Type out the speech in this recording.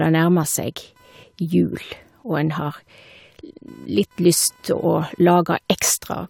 det nærmer seg jul, og en har litt lyst å lage ekstra